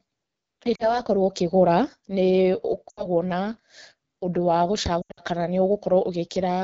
rĩrĩa wakorwo ũkĩgũra, nĩ ũkoragũo na ũndũ wa gũcagũra kana nĩ ũgũkorwo ũgĩkĩra